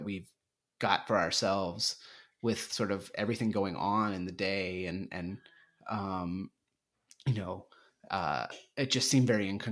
we've got for ourselves with sort of everything going on in the day and, and, um, you know, uh, it just seemed very